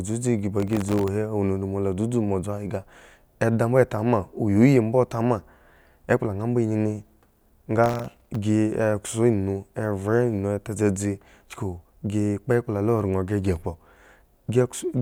udzudzu gi dzu huhwin o wo ndindmu la udzudzu moa dzu yga eda mbo tama oyi yimbo tama ekpla nha mbo nyin nga gii a kso inu vhe inu tadzeche chuku gi kpo ekpla la ranghee gi kpo gi kso